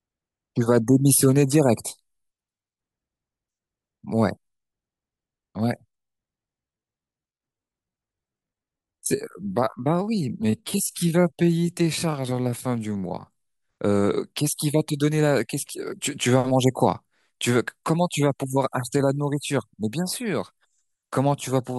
Tu vas démissionner direct. Ouais. Ouais. C'est- Bah, bah oui, mais qu'est-ce qui va payer tes charges à la fin du mois? Euh, qu'est-ce qui va te donner la... Qu'est-ce qui... tu, tu vas manger quoi? Tu veux... Comment tu vas pouvoir acheter la nourriture? Mais bien sûr, comment tu vas pouvoir